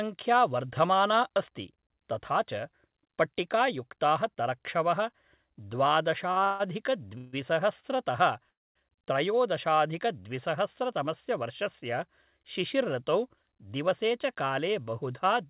वर्धमाना अस्ति, तथा च पट्टिकायुक्ताः तरक्षवः, द्वादशाधिकद्विसहस्रतः त्रयोदशाधिकद्विसहस्रतमस्य वर्षस्य शिशिरतौ दिवसे च काले बहुधा